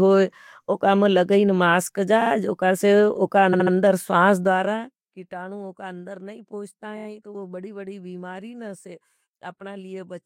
होई, उका में लगईन मास्क जाज, उका से उका अंदर स्वास दारा, किताणू उका अंदर नहीं पूछता है। तो वो बड़ी-बड़ी बीमारी से अपना लिए